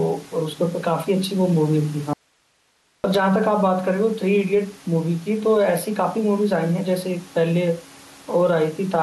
वो और उसके ऊपर काफी अच्छी वो मूवी थी हाँ और जहाँ तक आप बात कर रहे हो थ्री इडियट मूवी की तो ऐसी काफी मूवीज आई हैं जैसे पहले और आई थी